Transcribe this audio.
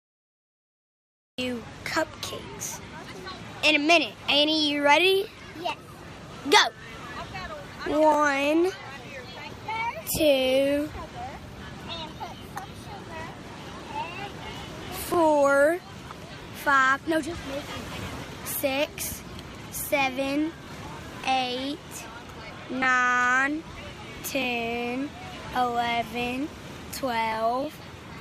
few cupcakes. In a minute. Annie, you ready? Yes. Go. One, two. four, five, no, just six, seven, eight, nine, ten, eleven, twelve,